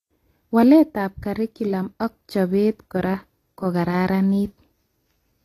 Waletab curriculum akchobet kora kokararanit